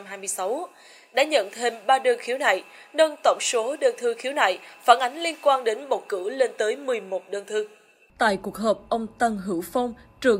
2026 đã nhận thêm 3 đơn khiếu nại, nâng tổng số đơn thư khiếu nại phản ánh liên quan đến bầu cử lên tới 11 đơn thư. Tại cuộc họp, ông Tân Hữu Phong, trưởng